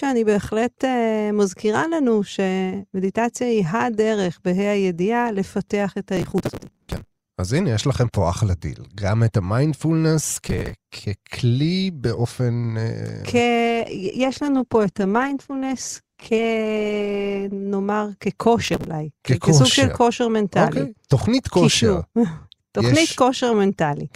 שאני בהחלט uh, מזכירה לנו שמדיטציה היא הדרך, בה"א הידיעה, לפתח את האיכות הזאת. כן. אז הנה, יש לכם פה אחלה דיל. גם את המיינדפולנס כ- ככלי באופן... אה, כ- יש לנו פה את המיינדפולנס כנאמר, ככושר אולי. ככושר. כסוג של כושר מנטלי. אוקיי, תוכנית כושר. תוכנית יש... כושר מנטלי.